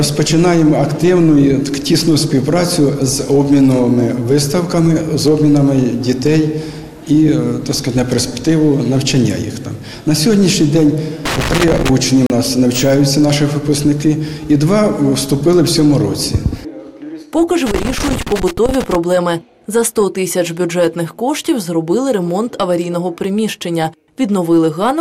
розпочинаємо активну тісну співпрацю з обмінними виставками, з обмінами дітей і е, так сказати, на перспективу навчання їх там. На сьогоднішній день три учні в нас навчаються, наші випускники, і два вступили в цьому році. Поки ж вирішують побутові проблеми. За 100 тисяч бюджетних коштів зробили ремонт аварійного приміщення, відновили ганок